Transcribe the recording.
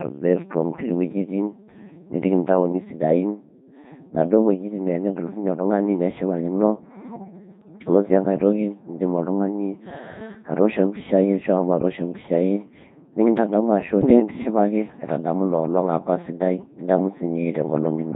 aitobirr toonkulie wuejitin nirik intaoni sidain inaduo wuejitin naa tenedol siininye oltung'ani neshipakino yiolo sii enkae toki indim oltung'ani atoosho mpishai ashua ahomo atoosho mpishai nikintadamu ashu nikintishipaki aitadamu inoolong apa sidai nidamu siinye yie tenkolong ino.